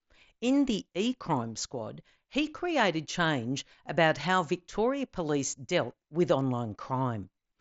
In the e crime squad, he created change about how Victoria Police dealt with online crime.